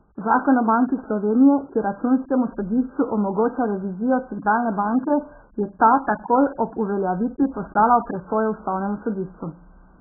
Zakon o Banki Slovenije, ki računskemu sodišču omogoča revizijo centralne banke, je ta takoj ob uveljavitvi poslala v presojo ustavnemu sodišču.